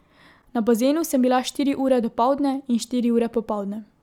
Na bazenu sem bila štiri ure dopoldne in štiri ure popoldne.